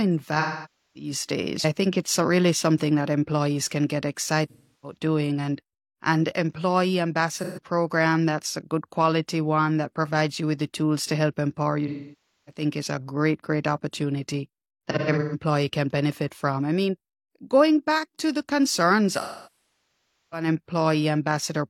invaluable these days. I think it's really something that employees can get excited doing and and employee ambassador program that's a good quality one that provides you with the tools to help empower you think is a great great opportunity that every employee can benefit from i mean going back to the concerns employee ambassador